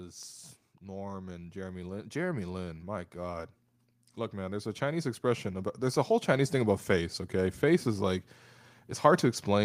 was Norm and Jeremy Lin. Jeremy Lin, my God. Look, man, there's a Chinese expression about, there's a whole Chinese thing about face, okay? Face is like, it's hard to explain,